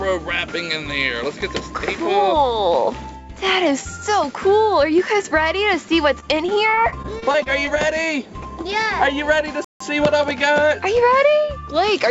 wrapping in there. Let's get this tape Cool. That is so cool. Are you guys ready to see what's in here? Blake, are you ready? Yeah. Are you ready to see what we got? Are you ready? Blake, are